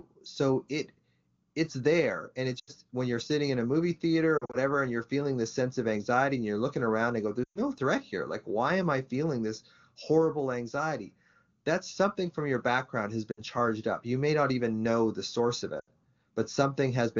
so it it's there and it just when you're sitting in a movie theater or whatever and you're feeling this sense of anxiety and you're looking around and go there's no threat here like why am i feeling this horrible anxiety that's something from your background has been charged up you may not even know the source of it but something has